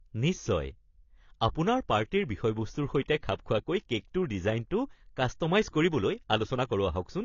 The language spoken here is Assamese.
নিশ্চয়! আপোনাৰ পাৰ্টিৰ বিষয়বস্তুৰ সৈতে খাপ খোৱাকৈ কে'কটোৰ ডিজাইনটো কাষ্ট'মাইজ কৰিবলৈ আলোচনা কৰোঁ আহকচোন।